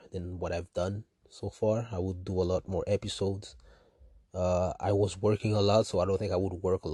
than what i've done so far i would do a lot more episodes uh, i was working a lot so i don't think i would work a